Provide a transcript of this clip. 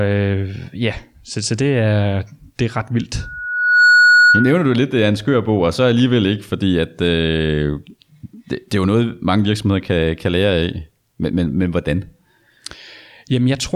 øh, ja, så, så det, er, det er ret vildt. Nu nævner du lidt, det er en skør bog, og så alligevel ikke, fordi at, øh, det, det er jo noget, mange virksomheder kan, kan lære af. Men, men, men hvordan? Jamen, jeg tror,